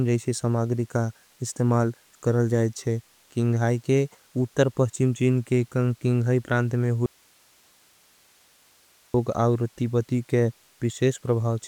जैसी समागरी का इस्तेमाल करल जाएच्छे किंगहाई के। उतर पहचीम चीन के कंकिंगहाई प्रांत में होई लोग और तीबती के विशेश प्रभाव